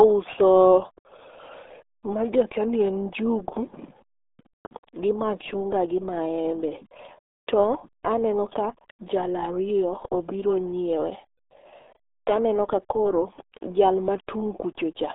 ouso, magi akia ni en njugu, gi machunga gi maembe. To aneno ka jal ariyo obiro nyiewe. To aneno ka koro, jal matung' kucho cha